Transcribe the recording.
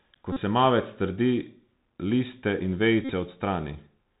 Ko se mavec strdi, liste in vejice odstrani.